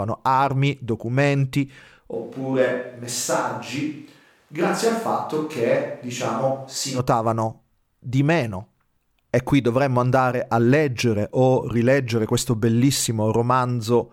armi, documenti oppure messaggi grazie al fatto che diciamo si notavano di meno e qui dovremmo andare a leggere o rileggere questo bellissimo romanzo